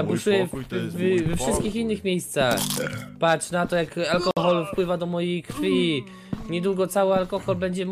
Mój buszuję w, to w, we wszystkich pokój. innych miejscach. Patrz na to, jak alkohol wpływa do mojej krwi. Tak, niedługo cały alkohol będzie